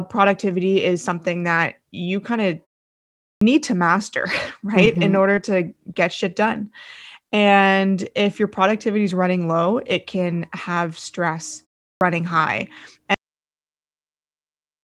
productivity is something that you kind of need to master right mm-hmm. in order to get shit done and if your productivity is running low it can have stress running high and